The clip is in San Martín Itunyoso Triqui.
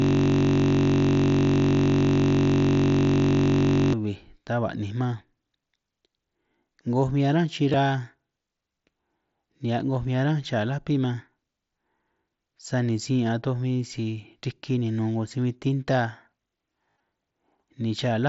bin bij ta ba'ninj man 'ngoj bin arán chira ni a'ngoj bin arán cha lapi man, sani si ña'an toj bin si riki ni nun 'ngo si bin tinta, ni cha